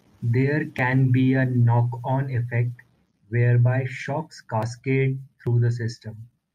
There can be a knock-on effect, whereby shocks cascade through the system.